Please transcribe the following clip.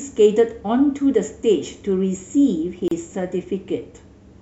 skated onto the stage to receive his certificate